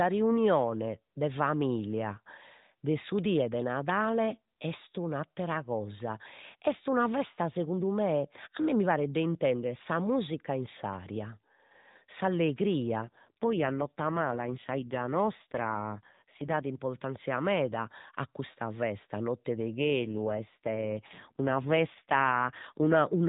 reunione de familia de su die de Nadale est un'attera cosa, est una festa segundu me, a mie mi paret de intender sa musica in s'aria, s'allegria, poi a notamala in sa 'idda nostra si dat importanzia meda a custa festa Notte de Chelu, est una festa una una